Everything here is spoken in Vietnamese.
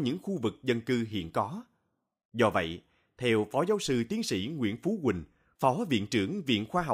những khu vực dân cư hiện có. Do vậy, theo Phó Giáo sư Tiến sĩ Nguyễn Phú Quỳnh, Phó Viện trưởng Viện Khoa học